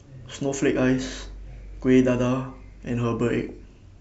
Snowflake Ice Kueh Dadar and Herbal Egg